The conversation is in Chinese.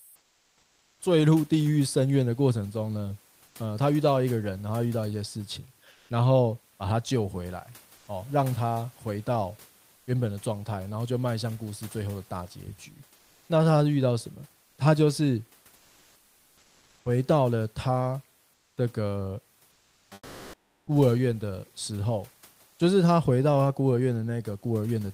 坠入地狱深渊的过程中呢，呃，他遇到一个人，然后遇到一些事情，然后把他救回来，哦，让他回到原本的状态，然后就迈向故事最后的大结局。那他遇到什么？他就是。回到了他这个孤儿院的时候，就是他回到他孤儿院的那个孤儿院的